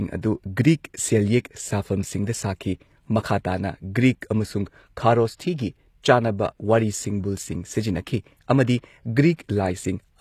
ꯑꯗꯨ ꯒ꯭ꯔꯤꯛ ꯁꯦꯜꯌꯦꯛ ꯁꯥꯐꯝꯁꯤꯡꯗ ꯁꯥꯈꯤ꯫ ꯃꯈꯥ ꯇꯥꯅ ꯒ꯭ꯔꯤꯛ ꯑꯃꯁꯨꯡ ꯈꯥꯔꯣꯁꯊꯤꯒꯤ ꯆꯥꯅꯕ ꯋꯥꯔꯤ ꯁꯤꯡꯕꯨꯜꯁꯤꯡ ꯁꯤꯖꯤꯟꯅꯈꯤ ꯑꯃꯗꯤ ꯒ꯭ꯔꯤꯛꯀꯤ ꯂꯥꯏꯁꯤꯡ,